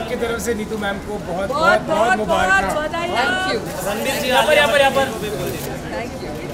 सबकी तरफ से नीतू मैम को बहुत बहुत बहुत मुबारक